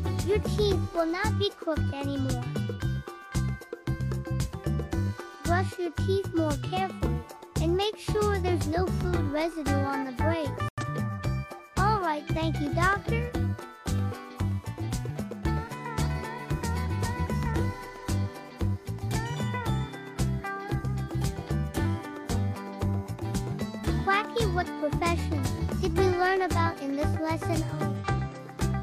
your teeth will not be crooked anymore. Brush your teeth more carefully and make sure there's no food residue on the brace. Alright, thank you, doctor. Quacky, what profession? learn about in this lesson are